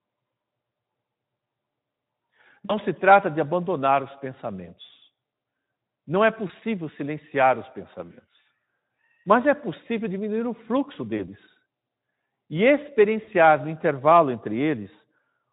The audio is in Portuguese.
se trata de abandonar os pensamentos. Não é possível silenciar os pensamentos. Mas é possível diminuir o fluxo deles e experienciar no intervalo entre eles